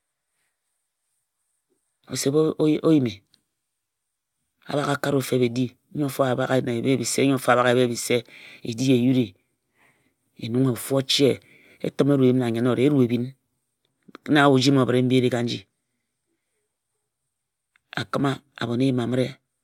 osep o yimi a bhak a kare wut fep e di. Nnyo mfo a bhak e bhe bise, nnyo mfo a bhak e bhe bise, nnyo mfo a bhak ebhe bise e ohi e yuri. E nunghe ofu oche, e tǝm e rue yim na nnyen owǝre e rue ebhin na ojimi obhǝre mbi erik aji. A kǝma abhon eyim amǝre